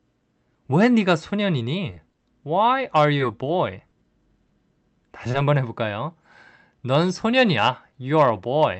왜 네가 소년이니? Why are you a boy? 다시 한번 해볼까요? 넌 소년이야. You are a boy.